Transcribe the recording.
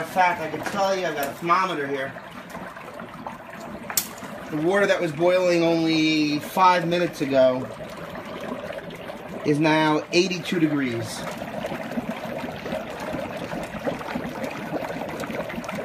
of fact, I can tell you, I've got a thermometer here. The water that was boiling only five minutes ago is now 82 degrees.